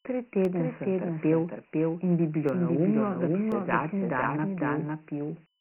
Tri tedne sem trpel in bi bilo neumno, da bi se zadnji dan napil.